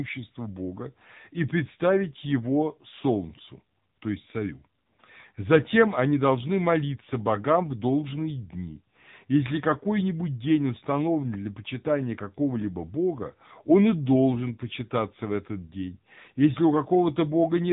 имущества бога и представить его солнцу, то есть царю. Затем они должны молиться богам в должные дни. Если какой-нибудь день установлен для почитания какого-либо бога, он и должен почитаться в этот день. Если у какого-то бога нет